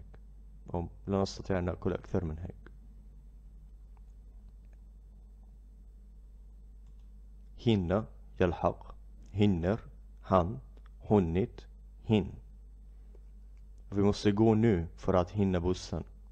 أو لا أستطيع أن آكل أكثر من هيك هن يلحق hinner han hunnit hin Vi måste gå nu för att hinna bussen.